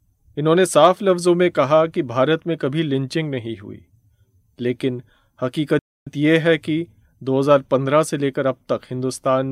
इन्होंने साफ लफ्जों में कहा कि भारत में कभी लिंचिंग नहीं हुई लेकिन हकीकत यह है कि 2015 से लेकर अब तक हिंदुस्तान